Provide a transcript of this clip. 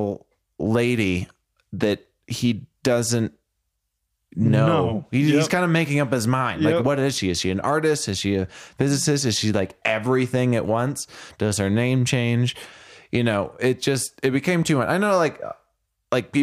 lady that he doesn't no, no. He, yep. he's kind of making up his mind. Yep. Like, what is she? Is she an artist? Is she a physicist? Is she like everything at once? Does her name change? You know, it just it became too much. I know, like, like